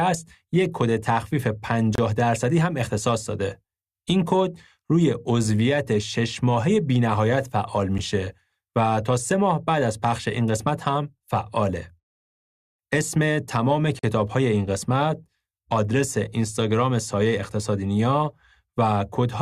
یک کد تخفیف 50 درصدی هم اختصاص داده. این کد روی عضویت شش ماهه بینهایت فعال میشه و تا سه ماه بعد از پخش این قسمت هم فعاله. اسم تمام کتاب های این قسمت، آدرس اینستاگرام سایه اقتصادی نیا و کدهای